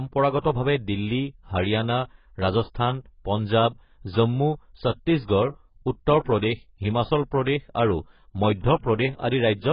পৰম্পৰাগতভাৱে দিল্লী, হাৰিয়ানা, ৰাজস্থান, পঞ্জাৱ, জম্মু, ছত্তীশগড়, উত্তৰ প্ৰদেশ, হিমাচল প্ৰদেশ আৰু মধ্য প্ৰদেশ আদি